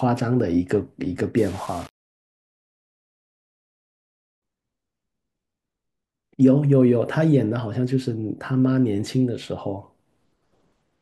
夸张的一个一个变化。有有有，他演的好像就是他妈年轻的时候，